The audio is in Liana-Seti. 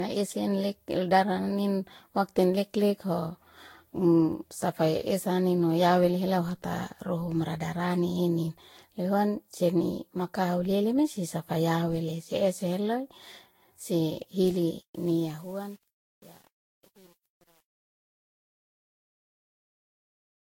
esen lek eldrananin wakte lek- lekho um safa esanino ya heloy hata rohum radarani inin. Loy huan seni maka haulele misa safa yau wele sehe seheloy se hilini huan ya hil sera daran wakteme ya hunani oba botama